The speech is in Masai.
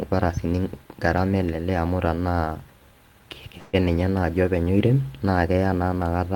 parasini gharama ele lee amu tanaa kenenye naaji openy oirem naa keya naa inakata